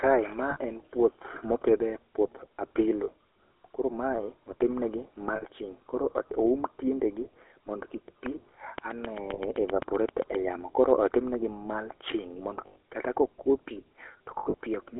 kae, ma en puoth mopidhe puoth apilo koro mae otimne gi mulching koro oum tiendegi mondo kik pii ane evaporate e yamo koro otimnegi [c]mulching mondo kata kokuo pii to koro pii ok